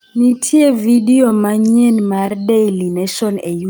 nitie vidio manyien mar daily nation e